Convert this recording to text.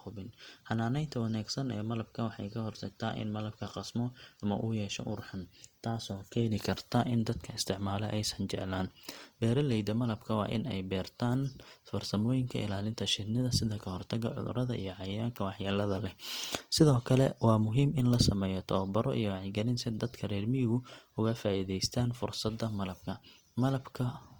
Xanaanaynta wanaagsan ee malabka waxay ka hortagtaa in malabku qasmo ama uu yeesho ur xun, taasoo keeni karta in dadka isticmaala aysan jeclaan. Beeraleyda malabka waa in ay bartaan farsamooyinka ilaalinta shinnida sida ka hortagga cudurrada iyo cayayaanka waxyeellada leh. Sidoo kale, waa muhiim in la sameeyo tababarro iyo wacyigelin si dadka reer miyigu uga faa’iidaystaan fursadda malabka. Malabku